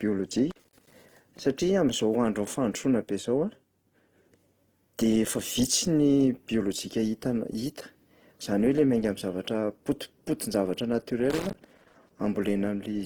biôlôjika satria am'zao andron'ny fandrosoana be zao a, de efa vitsy ny biôlôjika hitana- hita, zany hoe lay mianga am'zavatra poti- potin-javatra naturel ambolena am'lay